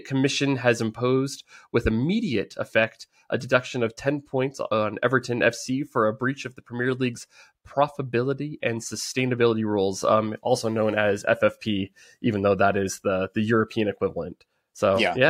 commission has imposed with immediate effect a deduction of 10 points on everton fc for a breach of the premier league's profitability and sustainability rules um, also known as ffp even though that is the the european equivalent so yeah. yeah